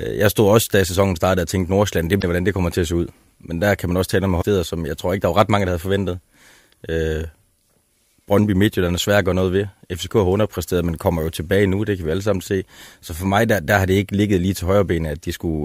Jeg stod også, da sæsonen startede, og tænkte, Nordsjælland, det hvordan det kommer til at se ud. Men der kan man også tale om hold, præsteret, som jeg tror ikke, der var ret mange, der havde forventet. Øh, Brøndby Midtjylland er svært at gøre noget ved. FCK har underpræsteret, men kommer jo tilbage nu, det kan vi alle sammen se. Så for mig, der, der har det ikke ligget lige til højre ben, at de skulle...